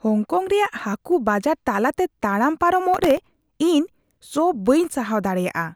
Hong Kong ᱨᱮᱭᱟᱜ ᱦᱟᱠᱩ ᱵᱟᱡᱟᱨ ᱛᱟᱞᱟᱛᱮ ᱛᱟᱲᱟᱢ ᱯᱟᱨᱚᱢᱚᱜ ᱨᱮ ᱤᱧ ᱥᱚ ᱵᱟᱹᱧ ᱥᱟᱦᱟᱣ ᱫᱟᱲᱮᱭᱟᱜᱼᱟ ᱾